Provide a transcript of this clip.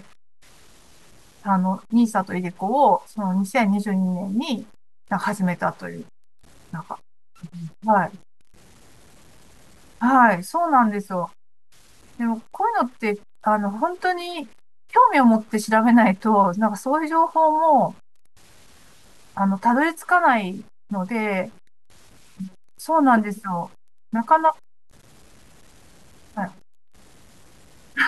あの、n i s とイデコを、その2022年にじゅうにねんになんか始めたという、なんか、はい。はい、そうなんですよ。でも、こういうのって、あの、本当に興味を持って調べないと、なんかそういう情報も、あの、たどり着かないので、そうなんですよ。なかなか、はい、は